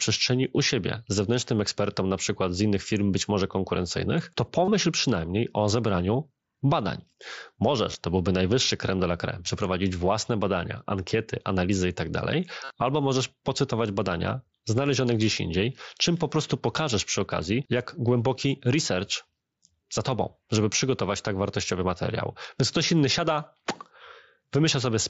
przestrzeni u siebie zewnętrznym ekspertom, na przykład z innych firm, być może konkurencyjnych, to pomyśl przynajmniej o zebraniu badań. Możesz, to byłby najwyższy krem de la creme, przeprowadzić własne badania, ankiety, analizy itd., tak albo możesz pocytować badania znalezione gdzieś indziej, czym po prostu pokażesz przy okazji, jak głęboki research za tobą, żeby przygotować tak wartościowy materiał. Więc ktoś inny siada, wymyśla sobie z